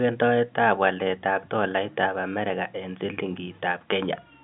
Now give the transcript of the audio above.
karogenetap waletap tolaitap amerika eng' silingiitap kenya